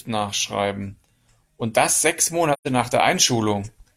nachschreiben. Und das sechs Monate nach der Einschulung.